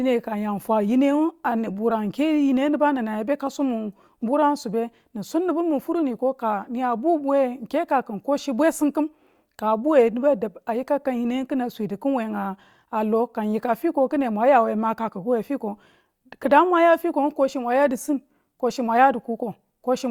dine ka yang fwa yinengu, burang n ke yinengu niba nine beka su min burangu sube nin su mbu min fure mko ka ni a bubuwe ke ka kin kachi bwesim kim ka buwe nibu a dau a yikan kan yinengi kin swedi we ki wu lo kan yika fiko kine mwan yawa makakku we fiko, kidangu mwan ya fikongu kasi mwan yadu sin kasi mwan yadu kuko kasi